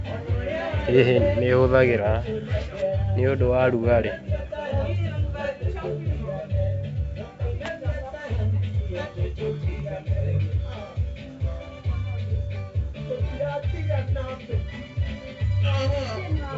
Ĩ nĩ hũthagĩra nĩ ũndũ wa ũrugarĩ.